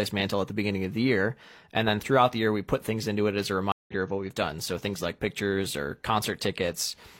mantle at the beginning of the year. And then throughout the year, we put things into it as a reminder of what we've done. So, things like pictures or concert tickets,